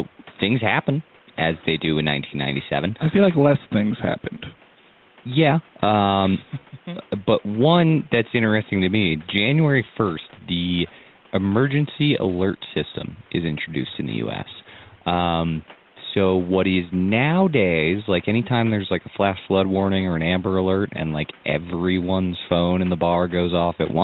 things happen as they do in 1997. I feel like less things happened. Yeah. Um, but one that's interesting to me January 1st, the emergency alert system is introduced in the US. Um, so, what is nowadays, like anytime there's like a flash flood warning or an amber alert and like everyone's phone in the bar goes off at